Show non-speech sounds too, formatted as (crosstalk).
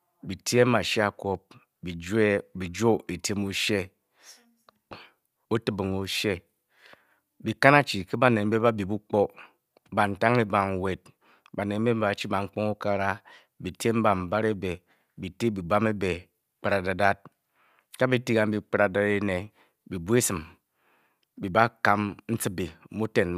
byi-tyem bale ee-akwop byi-jwo (noise) etyem oshe, otibing ashe byi-kan achi. ke banet mbe ba-chi barnkponge okakara byi-tyem bambam ebe, byi-ti byibarn ebe kparadadat a byi-ti kambyi ene. byi-ti kambyi kparadadat byi-bwa esim byi-bakeon ncibi mu eten